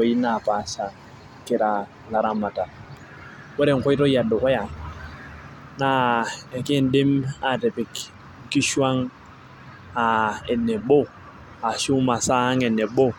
napaasha kira ilaramatak. ore enkoitoi edukuya naa ekeidim aatipik inkishu ang enebo, ashu masaa ang enebo,